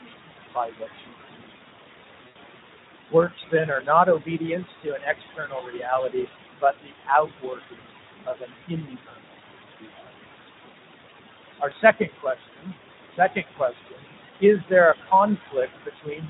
me by what you do. Works then are not obedience to an external reality, but the outworking of an internal reality. Our second question, second question, is there a conflict between